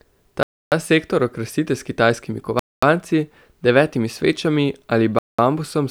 Ta sektor okrasite s kitajskimi kovanci, devetimi svečami ali bambusom